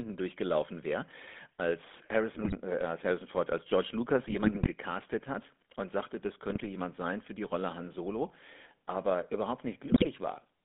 hinten durchgelaufen wäre, als Harrison, äh, als Harrison Ford, als George Lucas jemanden gecastet hat und sagte, das könnte jemand sein für die Rolle Han Solo, aber überhaupt nicht glücklich war.